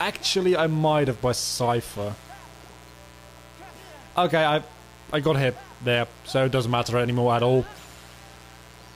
Actually, I might have by Seifer. Okay, I, I got hit there, so it doesn't matter anymore at all.